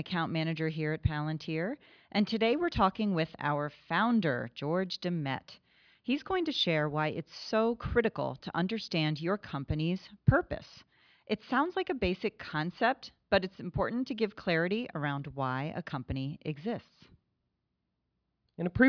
account manager here at Palantir, and today we're talking with our founder, George DeMet. He's going to share why it's so critical to understand your company's purpose. It sounds like a basic concept, but it's important to give clarity around why a company exists. In a